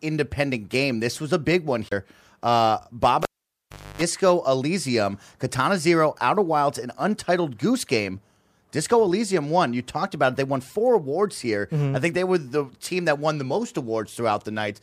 Independent Game. This was a big one here. Uh, Baba Disco Elysium, Katana Zero, Outer Wilds, and Untitled Goose Game. Disco Elysium won. You talked about it. They won four awards here. Mm-hmm. I think they were the team that won the most awards throughout the night.